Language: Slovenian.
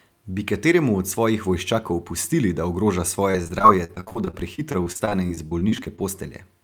Bi kateremu od svojih vojščakov pustili, da ogroža svoje zdravje tako, da prehitro vstane iz bolniške postelje?